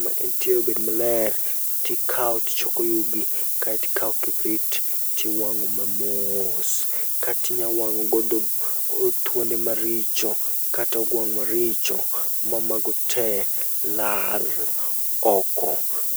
entie obed maler, tikawo tichoko yugi, kae to ikawo kibrit tiwang'o mamos. Kata inyalo wang'o godo thuonde maricho kata ogwang' mamago te lal oko.